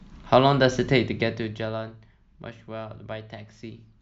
how long does it take to get to Jalan by taxi